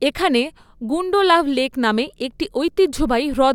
এখানে গুন্ডোলাভ লেক নামে একটি ঐতিহ্যবাহী হ্রদ